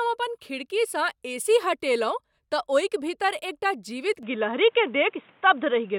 हम अपन खिड़कीसँ एसी हटेलहुँ तऽ ओहिक भीतर एकटा जीवित गिलहरीकेँ देखि स्तब्ध रहि